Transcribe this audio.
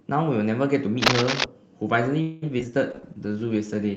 now we'll never get to meet her who finally visited the zoo yesterday